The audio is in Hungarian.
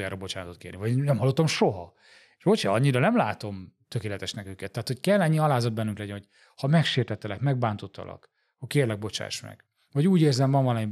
utoljára bocsánatot kérni, vagy nem hallottam soha. És bocsia, annyira nem látom tökéletesnek őket. Tehát, hogy kell ennyi alázat bennünk legyen, hogy ha megsértettelek, megbántottalak, akkor kérlek, bocsáss meg. Vagy úgy érzem, van valami